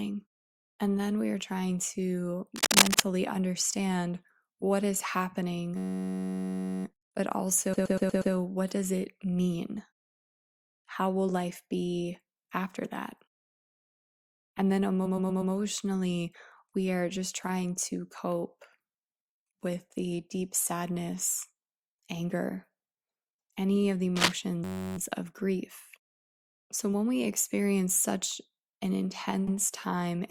And then we are trying to mentally understand what is happening, but also what does it mean? How will life be after that? And then emotionally, we are just trying to cope with the deep sadness, anger, any of the emotions of grief. So when we experience such an intense time